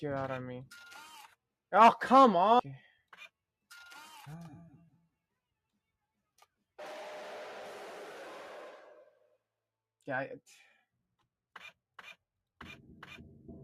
out of me. Oh, come on! Okay. Yeah. I,